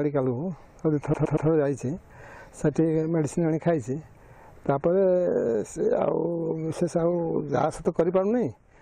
ମେଡ଼ିକାଲକୁ ଦୁଇ ଥର ଯାଇଛି ସେଠି ମେଡ଼ିସିନ ଆଣି ଖାଇଛି ତାପରେ ସେ ଆଉ ସେ ଆଉ ଯାହା ସହିତ କରିପାରୁନି